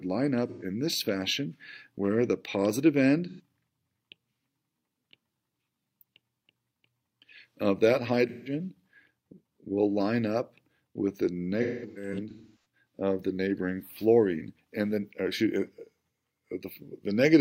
line up in this fashion where the positive end of that hydrogen will line up with the negative end of the neighboring fluorine and then uh, uh, uh, the, the negative